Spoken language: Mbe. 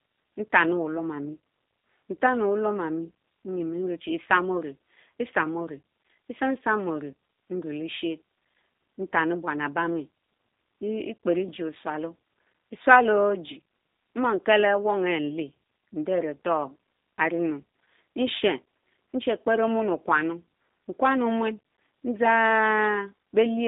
ntani wullom ami, ntami wulom ami, mnyimeh chi ɛpsam sam orueh ɛruleshe ntani buan abami ɛkperr ejie osualow, ɛ’swal low ɛjie ɛmma kell awong ehh mleah nderretor are rienu ntsen nche kperé omuen okwanu, nkwanu omuen beheh